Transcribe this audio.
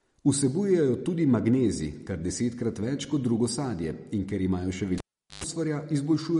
Vsebujejo tudi magnezij, kar desetkrat več kot drugo sadje, in ker imajo še fosforja, izboljšujejo